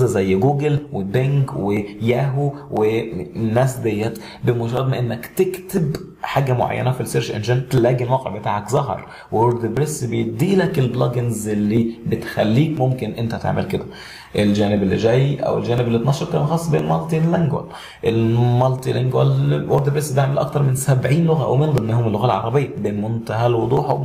زي جوجل وبينج وياهو والناس ديت بمجرد ما انك تكتب حاجه معينه في السيرش انجن تلاقي الموقع بتاعك ظهر وورد بريس بيدي لك البلجنز اللي بتخليك ممكن انت تعمل كده الجانب اللي جاي او الجانب ال 12 كان خاص بالمالتي لانجوج لينجوال المالتي لينجوال الاوردر بيس بيعمل اكتر من 70 لغه ومن ضمنهم اللغه العربيه بمنتهى الوضوح